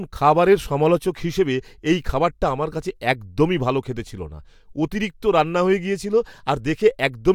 খাবারের সমালোচক হিসেবে এই খাবারটা আমার কাছে একদমই ভালো খেতে ছিল না। অতিরিক্ত রান্না হয়ে গেছিল আর দেখে একদমই